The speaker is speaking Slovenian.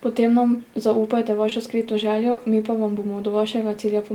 Potem nam zaupajte vašo skrito željo, mi pa vam bomo do vašega cilja